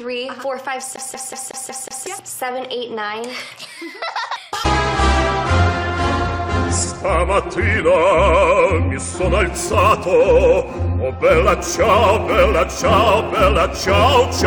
123456789. Stamattina mi sono alzato bella ciao, bella ciao, bella ciao,